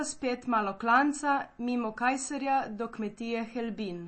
spet malo klanca mimo Kajserja do kmetije Helbin.